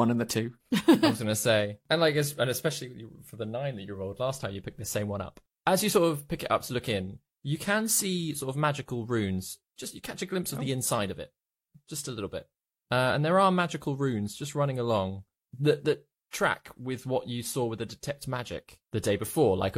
one and the two. I was going to say. And like, and especially for the nine that you rolled last time, you picked the same one up. As you sort of pick it up to look in, you can see sort of magical runes. Just you catch a glimpse of oh. the inside of it, just a little bit. Uh, and there are magical runes just running along that, that track with what you saw with the detect magic the day before, like